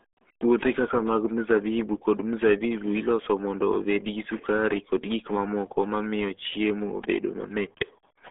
Puothe kaka mag mzabibu kod mzabibu iloso mondo obed gi sukari kod gik mamoko ma miyo chiemo obed mamit.